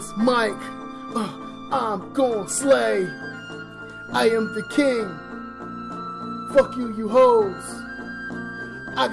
mic, uh, I'm gon' slay, I am the king. Fuck you, you hoes. I